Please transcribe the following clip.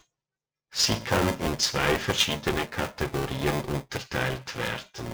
Sie kann in zwei verschiedene Kategorien unterteilt werden.